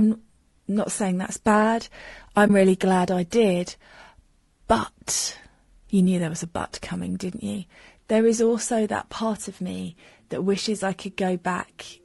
am not saying that's bad. I'm really glad I did. But you knew there was a but coming, didn't you? There is also that part of me that wishes I could go back